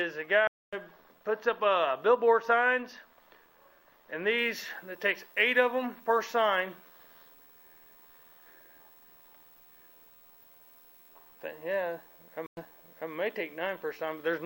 a guy puts up uh, billboard signs and these, it takes eight of them per sign. But yeah, it may take nine per sign, but there's